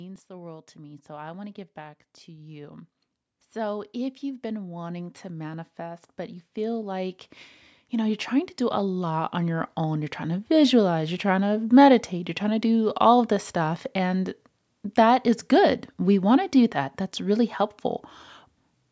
means the world to me. So I want to give back to you. So if you've been wanting to manifest, but you feel like you know, you're trying to do a lot on your own. You're trying to visualize, you're trying to meditate, you're trying to do all of this stuff. And that is good. We want to do that. That's really helpful.